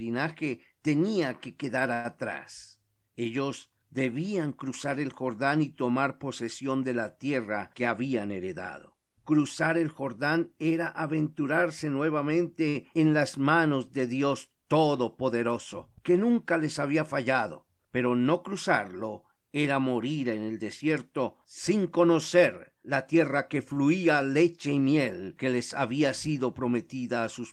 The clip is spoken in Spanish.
peregrinaje tenía que quedar atrás. Ellos debían cruzar el Jordán y tomar posesión de la tierra que habían heredado. Cruzar el Jordán era aventurarse nuevamente en las manos de Dios todopoderoso, que nunca les había fallado, pero no cruzarlo era morir en el desierto sin conocer la tierra que fluía leche y miel que les había sido prometida a sus